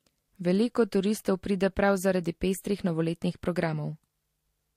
Veliko turistov pride prav zaradi pestrih novoletnih programov.